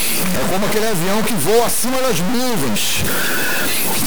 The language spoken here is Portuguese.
É como aquele avião que voa acima das nuvens, que